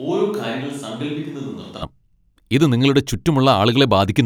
ഓരോ കാര്യങ്ങൾ സങ്കൽപ്പിക്കുന്നത് നിർത്തണം. ഇത് നിങ്ങളുടെ ചുറ്റുമുള്ള ആളുകളെ ബാധിക്കുന്നു.